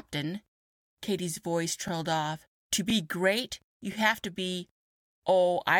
captain. Katie's voice trailed off. To be great, you have to be, oh, I